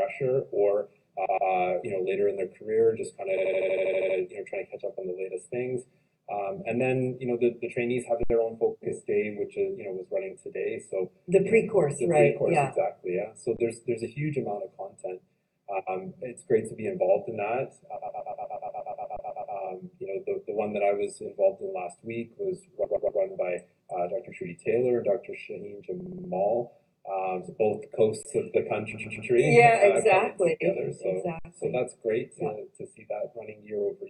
refresher or, uh, you know, later in their career, just kind of you know trying to catch up on the latest things. Um, and then you know the, the trainees have their own focus day, which is you know was running today. So the pre-course, the right? Pre-course, yeah. exactly. Yeah. So there's there's a huge amount of content. Um, it's great to be involved in that. Um, you know, the, the one that I was involved in last week was run by uh, Dr. Trudy Taylor, Dr. Shahin Jamal, um, both coasts of the country. Yeah, uh, exactly. Together. So, exactly. so that's great to, yeah. to see that running year over